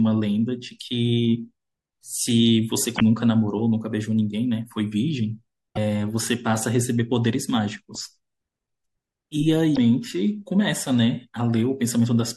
uma lenda de que se você nunca namorou, nunca beijou ninguém, né? Foi virgem, é, você passa a receber poderes mágicos. E aí simplesmente começa, né, a ler o pensamento das